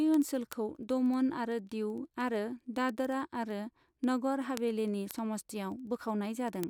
ओनसोलखौ दमन आरो दीउ आरो दादरा आरो नगर हवेलीनि समस्तियाव बोखावनाय जादों।